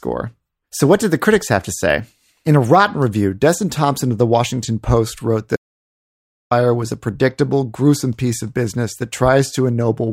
score. So, what did the critics have to say? In a rotten review, Desson Thomson of the Washington Post wrote that Fire was a predictable, gruesome piece of business that tries to ennoble